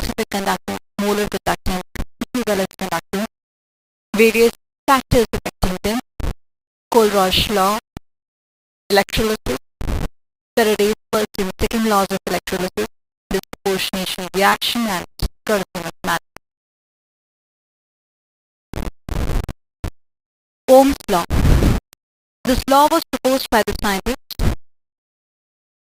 specific conductance, molar conductance, equivalent conductance, various factors affecting them, Kohlrausch law, electrolysis, Faraday's first and second laws of electrolysis, disproportionation reaction and corrosion of metals. Ohm's law. This law was proposed by the scientist